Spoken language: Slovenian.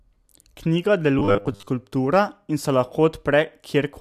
Knjiga deluje kot skulptura in se lahko odpre kjerkoli.